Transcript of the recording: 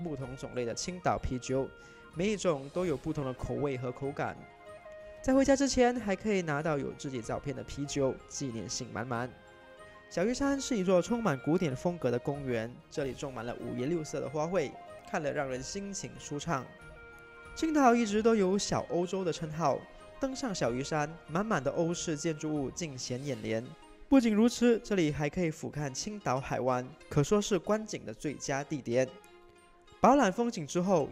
不同种类的青岛啤酒，每一种都有不同的口味和口感。在回家之前，还可以拿到有自己照片的啤酒，纪念性满满。小鱼山是一座充满古典风格的公园，这里种满了五颜六色的花卉，看了让人心情舒畅。青岛一直都有“小欧洲”的称号，登上小鱼山，满满的欧式建筑物尽显眼帘。不仅如此，这里还可以俯瞰青岛海湾，可说是观景的最佳地点。饱览风景之后，